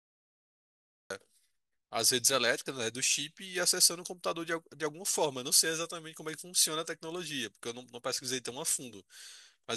é, as redes elétricas, né, do chip e acessando o computador de, al- de alguma forma. Eu não sei exatamente como é que funciona a tecnologia, porque eu não, não pesquisei tão a fundo, mas